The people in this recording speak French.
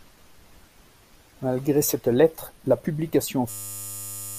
Malgré cette lettre, la publication fut